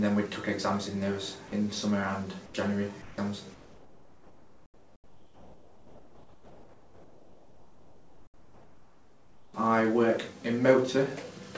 then we took exams in those in summer and January exams. I work in motor